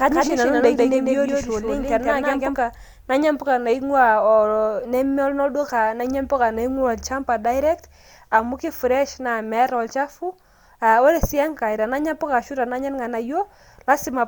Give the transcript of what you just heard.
Kanya oshi nanu indaikin e biotisho oleng .tenaa kempuka ,nanya mpuka naingwa oo nneme nolduka ,nanya mpuka naingwaa olchamba direct amu ki fresh naa meeta olchafu. aa ore si enkae tenanya mpuka ashu tenanya irnganayio ,lasima